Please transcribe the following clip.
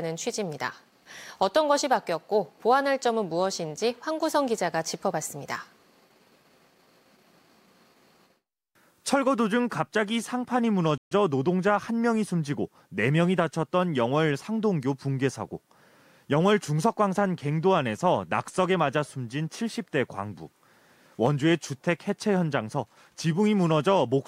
취지입니다. 어떤 것이 바뀌었고 보완할 점은 무엇인지 황구성 기자가 짚어봤습니다. 철거 도중 갑자기 상판이 무너져 노동자 한 명이 숨지고 네 명이 다쳤던 영월 상동교 붕괴 사고. 영월 중석광산 갱도 안에서 낙석에 맞아 숨진 70대 광부. 원주의 주택 해체 현장서 지붕이 무너져